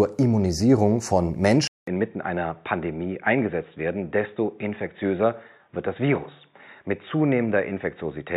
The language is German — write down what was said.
zur Immunisierung von Menschen inmitten einer Pandemie eingesetzt werden, desto infektiöser wird das Virus. Mit zunehmender Infektiosität